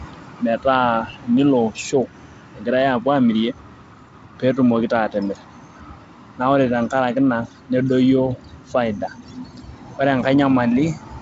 metaa ilo osho ogirai aapuo amirie petumoki taa atimir naa ore tenkaraki ina nedoyie faida